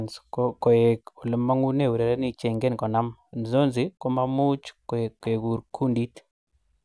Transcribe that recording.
koek olemangune urerenik cheingen konam, Nzonzi komamuch kekur kundit.